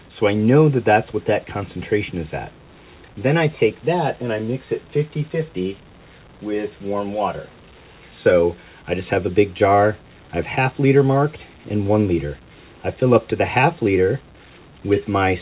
So I know that that's what that concentration is at. Then I take that and I mix it 50-50 with warm water. So I just have a big jar. I have half liter marked and one liter. I fill up to the half liter with my